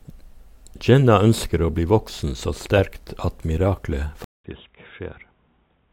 Jenna ønsker å bli voksen så sterkt at miraklet faktisk skjer.